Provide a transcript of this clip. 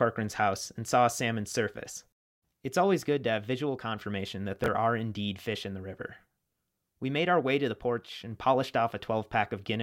Corcoran's house and saw a salmon surface. It's always good to have visual confirmation that there are indeed fish in the river. We made our way to the porch and polished off a 12 pack of